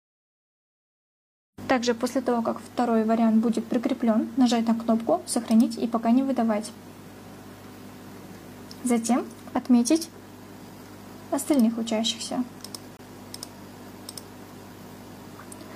Также после того, как второй вариант будет прикреплен, нажать на кнопку «Сохранить» и «Пока не выдавать». Затем отметить остальных учащихся.